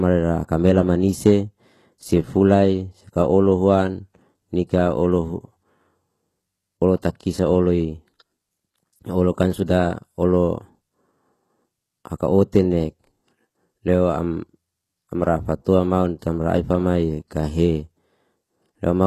amra kamela manise sefulai kaolu huan nika olohu olo takisa olo kan suda olo aka otenek lewa amra fatua mahun tumra aifamai yekahe yamahu